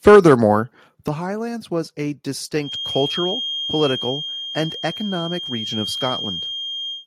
Furthermore, the Highlands was a distinct cultural, political and economic region of Scotland.